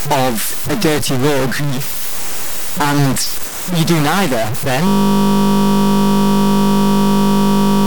of a dirty rug mm. and you do neither then.